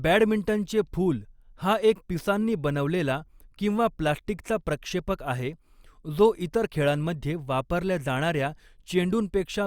बॅडमिंटनचे फूल हा एक पिसांनी बनवलेला किंवा प्लास्टिकचा प्रक्षेपक आहे, जो इतर खेळांमध्ये वापरल्या जाणाऱ्या चेंडूंपेक्षा